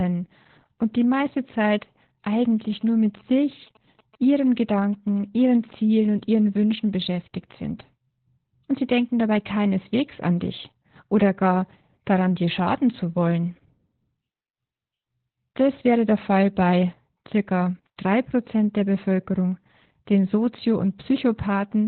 und die meiste Zeit eigentlich nur mit sich ihren Gedanken, ihren Zielen und ihren Wünschen beschäftigt sind. Und sie denken dabei keineswegs an dich oder gar daran, dir schaden zu wollen. Das wäre der Fall bei circa drei Prozent der Bevölkerung, den Sozio- und Psychopathen